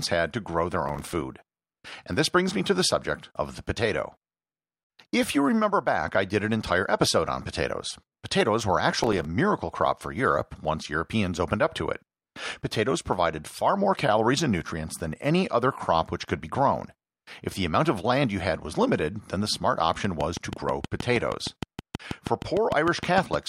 had to grow their own food. And this brings me to the subject of the potato. If you remember back, I did an entire episode on potatoes. Potatoes were actually a miracle crop for Europe once Europeans opened up to it. Potatoes provided far more calories and nutrients than any other crop which could be grown. If the amount of land you had was limited, then the smart option was to grow potatoes. For poor Irish Catholics,